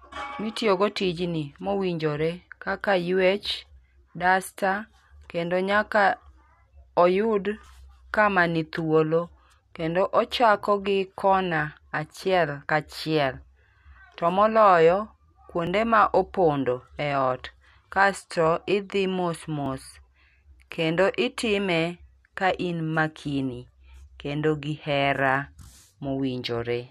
itiyo go tijni mowinjore kaka ywech, dasta kendo nyaka oyud kama ni thuolo kendo ochako gi kona achiel kachiel. To moloyo kuonde ma opondo e ot kasto idhi mos mos kendo itime ka in makini kendo gi hera mowinjore.